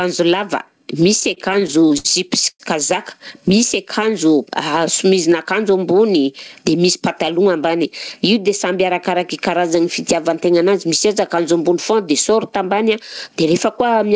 akanjo lava, misy akanjo zipo sy kazaka, misy akanjo somizin'akanjo ambony dia misy patalogna ambany, io dia samby arakaraky karazan'ny fitiavan-tegna ananzy, misy aza akanjo ambony foagna dia sôrta ambany a, dia refa koa amin'ny